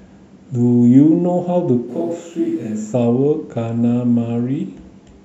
do you know how to cook sweet and sour calamari